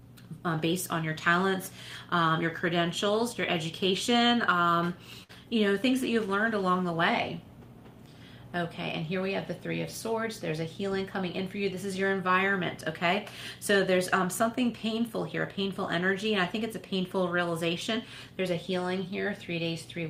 uh, based on your talents, um, your credentials, your education, um, you know, things that you've learned along the way. Okay, and here we have the Three of Swords. There's a healing coming in for you. This is your environment, okay? So there's um, something painful here, a painful energy, and I think it's a painful realization. There's a healing here, three days, three